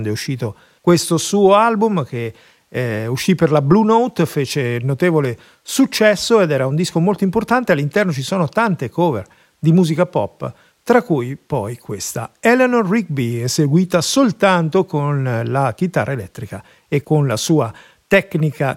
è uscito questo suo album che eh, uscì per la Blue Note, fece notevole successo ed era un disco molto importante. All'interno ci sono tante cover di musica pop, tra cui poi questa Eleanor Rigby, eseguita soltanto con la chitarra elettrica e con la sua tecnica